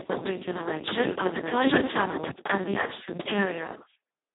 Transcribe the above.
important paths of regeneration are the tidal channels and the adjacent areas.